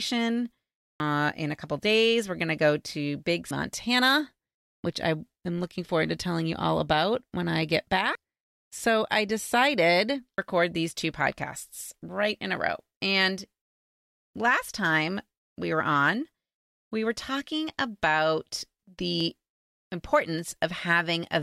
vacation uh, in a couple days. We're going to go to Big Montana, which I am looking forward to telling you all about when I get back. So I decided record these two podcasts right in a row. And last time we were on, we were talking about the importance of having a